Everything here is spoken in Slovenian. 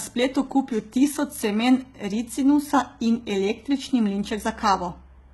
spletu kupil tisoč semen ricinusa in električni mlinček za kavo.